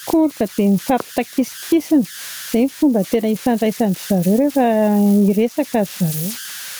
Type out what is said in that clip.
dia mifampitakosonkosona, izay no fomba tena ifandraisan-dry zareo rehefa hiresaka ry zareo.